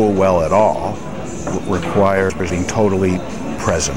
well at all requires being totally present,